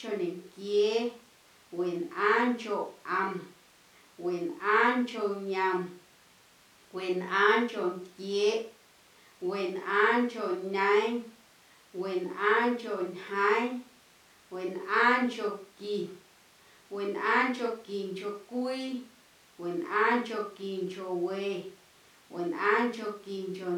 ñenquiee, wenꞌaaⁿncho ꞌom, wenꞌaaⁿncho yom, wenꞌaaⁿncho ntquieeꞌ, wenꞌaaⁿncho ñeeⁿ, wenꞌaaⁿncho ñjeeⁿ, wenꞌaaⁿnchonqui, wenꞌaaⁿnchonquincho cwii, wenꞌaaⁿnchonquincho we, wenꞌaaⁿnchonquincho